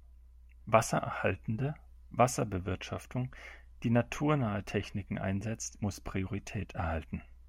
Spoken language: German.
Wassererhaltende Wasserbewirtschaftung, die naturnahe Techniken einsetzt, muss Priorität erhalten.